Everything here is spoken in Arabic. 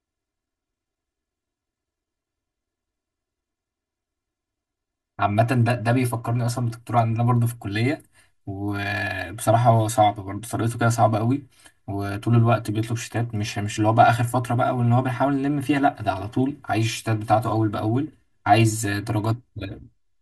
عامة ده ده بيفكرني أصلا بالدكتور عندنا برضه في الكلية وبصراحة هو صعب برضه طريقته كده صعبة قوي وطول الوقت بيطلب شتات مش مش اللي هو بقى آخر فترة بقى وإن هو بيحاول يلم فيها لأ ده على طول عايز الشتات بتاعته أول بأول عايز آه، درجات